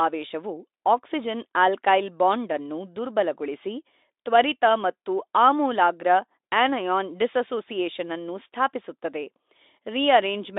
ಆವೇಶವು oxygen alkyl bond ಅನ್ನು ದುರ್ಬಲಗೊಳಿಸಿ ತ್ವರಿತ ಮತ್ತು ಆಮೂಲಾಗ್ರ ಅನಿಯಾನ್ ಡಿಸ್ಸೊಸಿಯೇಶನ್ ಅನ್ನು ಸ್ಥಾಪಿಸುತ್ತದೆ ರೀಅರೇಂಜ್ಮೆಂಟ್